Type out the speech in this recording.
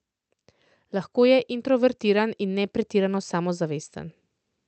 Lahko je introvertiran in ne pretirano samozavesten.